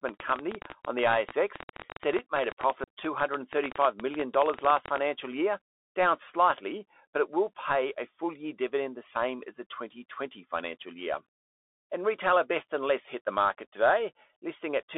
company on the ASX, said it made a profit of $235 million last financial year, down slightly, but it will pay a full year dividend the same as the 2020 financial year. And retailer Best and Less hit the market today, listing at